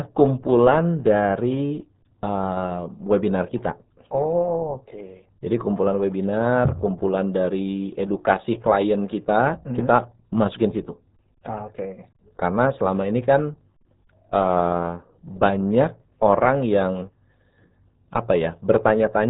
kumpulan dari uh, webinar kita. Oh, oke. Okay. Jadi kumpulan webinar, kumpulan dari edukasi klien kita, mm -hmm. kita masukin situ. Ah, oke. Okay. Karena selama ini kan uh, banyak orang yang apa ya bertanya-tanya